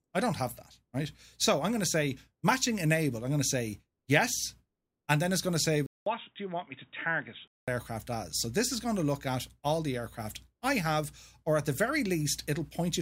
I don't have that, right? So I'm going to say matching enabled. I'm going to say yes, and then it's going to say, well, what do you want me to target that aircraft as? So this is going to look at all the aircraft I have, or at the very least, it'll point you